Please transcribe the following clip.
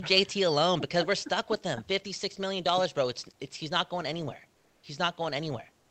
JT alone because we're stuck with him. Fifty-six million dollars, bro. It's it's he's not going anywhere. He's not going anywhere.